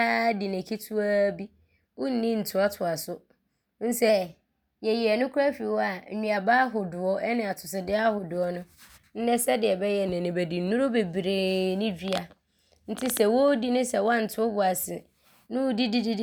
koraa di ne ketewaa bi. Wonni ntoantoa so. Woahu sɛ, yɛyi ɔno koraa firi hɔ a, nnuaba ahodoɔ ne atosodeɛ ahodoɔ no, nnɛ sɛdeɛ bɛyɛ no no, bɛde nnuro bebree ne dua nti sɛ wɔɔdi ne sɛ woanto wo bo ase ne wodidi